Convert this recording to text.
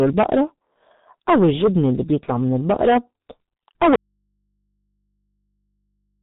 البقرة، أو الجبنة اللّي بيطلع من البقرة، أو